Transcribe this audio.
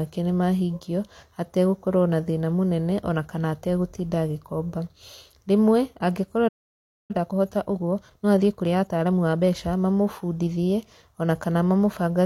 make nĩ mahingio ategũkorwo na thĩna mũnene ona kana ategũtinda agĩkomba. Rĩmwe, angĩkorwo ndakũhota ũguo, no athiĩ kũrĩ ataaramu a mbeca , mamũbundithie ona kana mamũbangagĩre